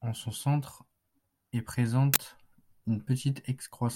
En son centre, est présente une petite excroissance